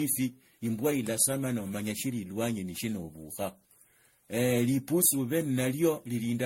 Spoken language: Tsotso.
omwiri imbwa liasama nomanya shili ilwanyi nishina nobukha lipusi obe nnalo lilindange